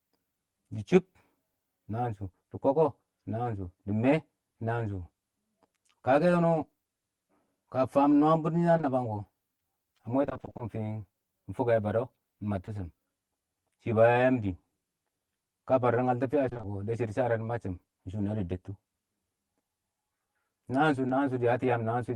dɪ chub nan shʊ dɪ kɔkɔ nashʊ dɪ mee nan shʊ. Kakɛ wʊnɪ ka faam nwaam bʊtʊn shɪn a nabam kɔ, ba mwɛta a fʊktɪn fɪn fʊkɛ bado mɪ m abtishim shɪ ba ya yayam dɪɪn. Ka barɛ dɪ ngaltʊ a fɪya shɔkɔ deb shɪdɔ shashshare matɪshɪm na dɪ debtʊ nanshʊ, naan shʊ na yatʊ